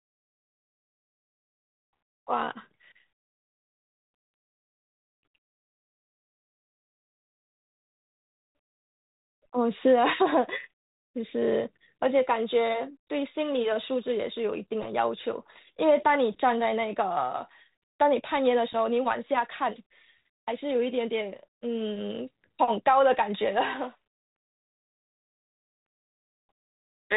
哇，哦，是啊。就是，而且感觉对心理的素质也是有一定的要求，因为当你站在那个，当你攀岩的时候，你往下看，还是有一点点嗯恐高的感觉的。那